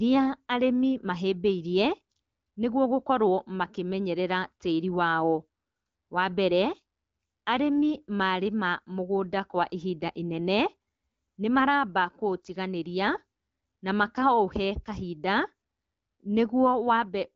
iria arĩmi mahĩbĩrie nĩguo makorwo makĩmenyerea tĩri wao, wambere arĩmi marĩma mũgũnda kwa ihinda inene nĩmaramba kũutiganĩria na makaũhe kahinda nĩgũo wambe